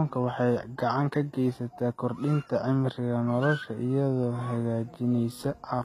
waxay gacan ka geysataa kordhinta cimriga nolosha iyadoo hagaajinaysa